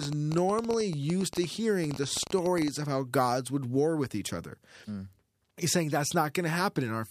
is normally used to hearing the stories of how gods would war with each other. Mm. He's saying that's not going to happen in our